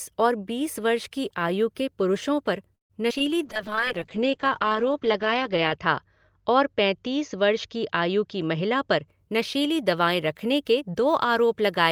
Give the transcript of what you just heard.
और बीस वर्ष की आयु के पुरुषों पर नशीली दवाएँ रखने का आरोप लगाया गया था और पैंतीस वर्ष की आयु की महिला पर नशीली दवाएँ रखने के दो आरोप लगाए